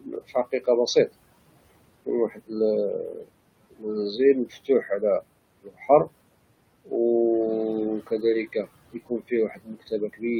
في الحقيقة بسيط ، هو واحد المنزل مفتوح على البحر وكذلك يكون فيه واحد المكتبة كبيرة